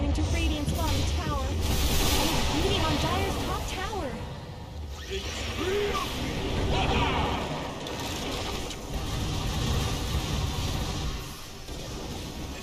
to Radiant's bottom tower. And it's beating on Dire's top tower.